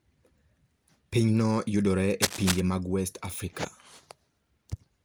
Pinyno yudore e pinje mag West Africa.